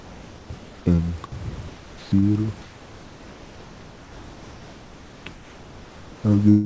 eng siro. Agenge